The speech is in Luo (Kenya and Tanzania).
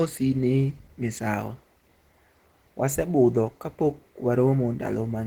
amosi ni misawa. Wasebudho kapok waromo ndalo